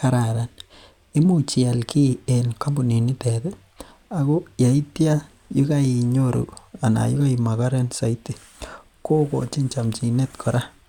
kararan, imuch ial kiy en kampunit nitet ih ako yeitya yekeinyoru anq yekeimokoren soiti kokochin chomchinet kora